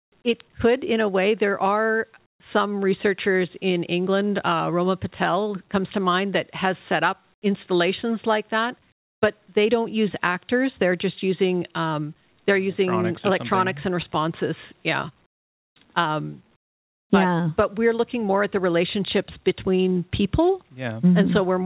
it could in a way there are some researchers in England, uh, Roma Patel comes to mind that has set up installations like that, but they don't use actors. They're just using um, they're using electronics, and responses. Yeah. Um, but, yeah. but we're looking more at the relationships between people. Yeah. Mm-hmm. And so we're